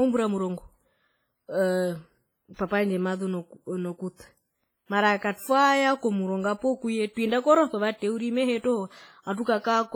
ozombura omurongo aa aa papa wandje mazu no nokuta mara katwaya komuronga poo kuye tuyenda koresevate uriri toho mehee uriri toho atukara